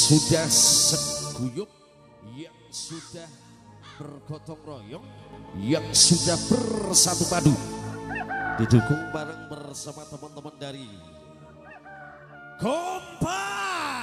sudah seguyup, yang sudah bergotong royong, yang sudah bersatu padu didukung bareng bersama teman-teman dari Kompas